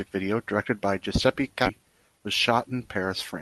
video, directed by Giuseppe Capotondi, was shot in Paris,